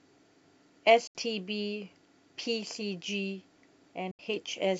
S T B P C G and H S